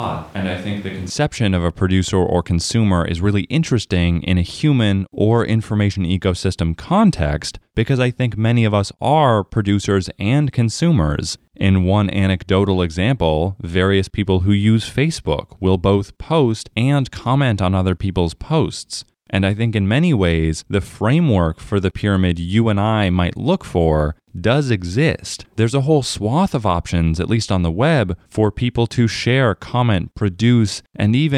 and I think the conception of a producer or consumer is really interesting in a human or information ecosystem context because I think many of us are producers and consumers. In one anecdotal example, various people who use Facebook will both post and comment on other people's posts. And I think in many ways, the framework for the pyramid you and I might look for does exist. There's a whole swath of options, at least on the web, for people to share, comment, produce, and even